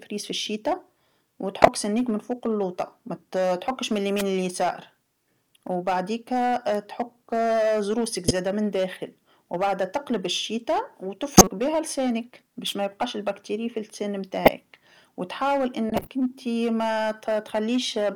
الأسنان في الشيتا، وتحك سنيك من فوق اللوطا، مات- تحكش من اليمين لليسار، وبعديكا تحك ضروسك زاده من الداخل، وبعد تقلب الشيته وتفرك بيها لسانك باش ما يبقاش البكتيريا في اللسان متاعك، وتحاول أنك أنتي مات- تخليش